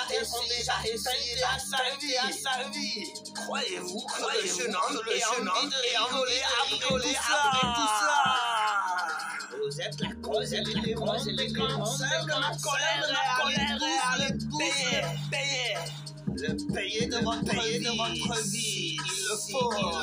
ont déjà essayé d'atteindre à sa vie. Croyez-vous que le jeune homme ait envie de rigoler après tout ça Vous êtes la cause et l'élément des cancers de ma colère et allez tous le payer. Le payer de votre vie, si